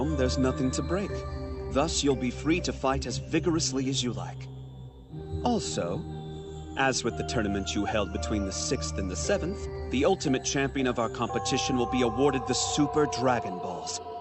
there's nothing to break. Thus, you'll be free to fight as vigorously as you like. Also, as with the tournament you held between the 6th and the 7th, the ultimate champion of our competition will be awarded the Super Dragon Balls,